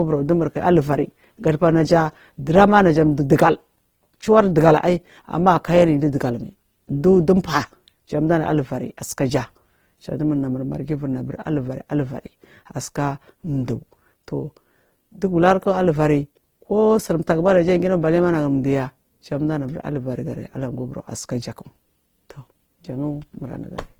dumurk a aluva ri gadabarnaja ajadu digal chu wardigal aiy amma akaiyari du digalmai dudubaahjan danu ahivari asukaja jan du murna mur margi unu abur aluvari aluvari asika duu dugulurkalu vari kusur taguma najagermai balema nagumduya jan danabur aluvar alangubur asakaja to janun munagu.